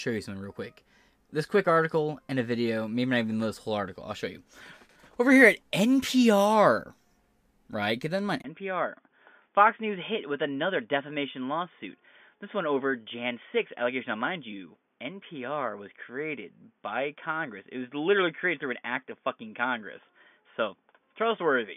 show you something real quick. This quick article and a video, maybe not even this whole article, I'll show you. Over here at NPR, right? Get that in mind, NPR. Fox News hit with another defamation lawsuit. This one over Jan 6 allegation. Now, mind you, NPR was created by Congress. It was literally created through an act of fucking Congress. So, trustworthy.